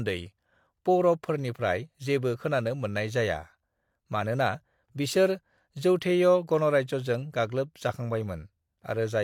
पौरवफोरनिफ्राय जेबो खोनानो मोननाय जाया, मोनोना बिसोर यौधेय गणराज्यजों गाग्लोब जाखांबायमोन आरो